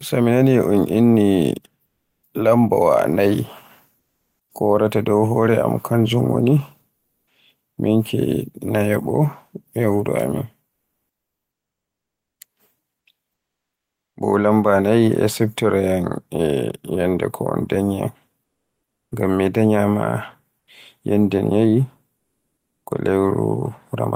So mi nani un inni lambaawa nayi, ko waraata dow hore am kanjum woni min ke nayaaɓo e wuro amin. Bo lamba nayi e siforoyam e ñyannde ko un dañyiyan, ngam mi dañya ma e ñyalde nayi ko lewru